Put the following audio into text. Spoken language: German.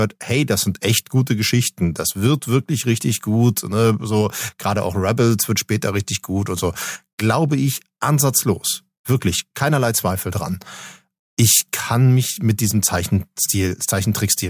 gehört, hey, das sind echt gute Geschichten. Das wird wirklich richtig gut. Ne? So, gerade auch Rebels wird später richtig gut und so. Glaube ich ansatzlos. Wirklich. Keinerlei Zweifel dran ich kann mich mit diesem Zeichenstil, Zeichentrickstil